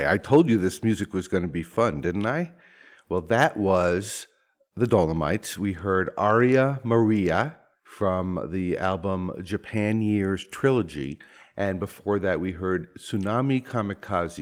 I told you this music was going to be fun, didn't I? Well, that was the Dolomites. We heard Aria Maria from the album Japan Years Trilogy. And before that, we heard Tsunami Kamikaze